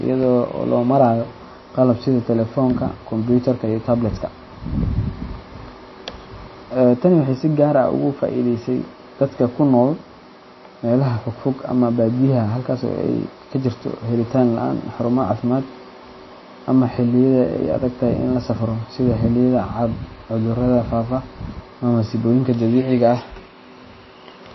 iyada oo loo marayo qalab sida telefoonka, kombiyuutarka ama tablet-ka. Tani waxay si gaar ah ugu faa’iidaysay dadka ku nool meelaha fog fog ama baadiyaha, halkaas oo ay ka jirto helitaan la’aan xarumo caafimaad, ama xilliyada ay adagtahay in la safro sida xilliyada cudurrada faafa ama masiibooyinka dabiiciga ah.